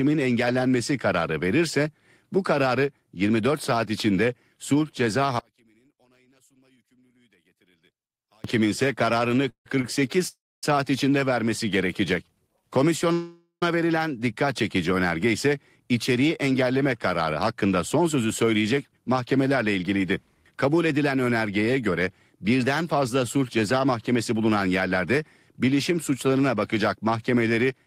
engellenmesi kararı verirse bu kararı 24 saat içinde sulh ceza hakiminin onayına sunma yükümlülüğü de getirildi. Hakimin ise kararını 48 saat içinde vermesi gerekecek. Komisyona verilen dikkat çekici önerge ise içeriği engelleme kararı hakkında son sözü söyleyecek mahkemelerle ilgiliydi. Kabul edilen önergeye göre birden fazla sulh ceza mahkemesi bulunan yerlerde bilişim suçlarına bakacak mahkemeleri